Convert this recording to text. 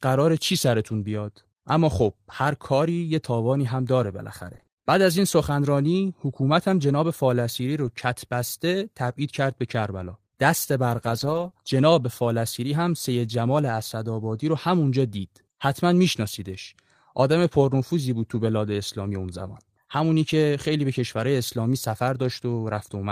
قرار چی سرتون بیاد اما خب هر کاری یه تاوانی هم داره بالاخره بعد از این سخنرانی حکومت هم جناب فالسیری رو کت بسته تبعید کرد به کربلا دست بر غذا جناب فالسیری هم سید جمال اسدآبادی رو همونجا دید حتما میشناسیدش آدم پرنفوذی بود تو بلاد اسلامی اون زمان همونی که خیلی به کشورهای اسلامی سفر داشت و رفت و اومد